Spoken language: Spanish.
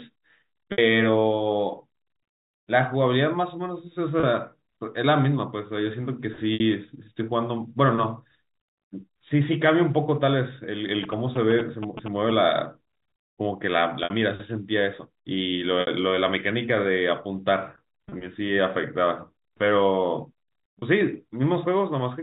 pero... La jugabilidad más o menos es, esa- es la misma, pues o sea, yo siento que sí, sí estoy jugando, bueno, no, sí, sí cambia un poco tal vez el, el cómo se ve, se, mu- se mueve la, como que la, la mira, se sentía eso. Y lo, de- lo de la mecánica de apuntar también sí afectaba. Pero, pues sí, mismos juegos, nomás que